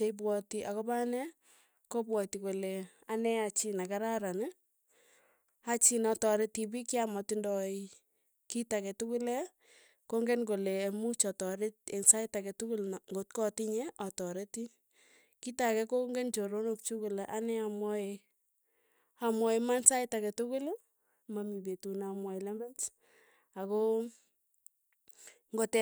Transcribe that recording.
ipwati ako pa ane, kopwati kole ane achii ne kararan. achi natareti piik ya matindoi kiit ake tukul ee, kong'en kole much ataret eng' sait ake tukul na ng'ot ko atinye atareti, kito ake kong'en choronok chuk kole ane amwae amwae iman sait ake tukul, mamii petut na mwae lembech, ako